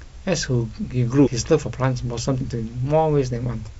as grew his love for plants blossomed to more ways than one